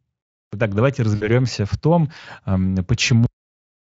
Так, давайте разберемся в том, эм, почему э,